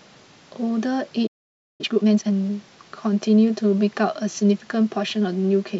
older age groups men and continued to make up a significant proportion of new